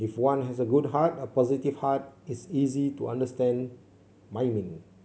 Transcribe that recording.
if one has a good heart a positive heart it's easy to understand miming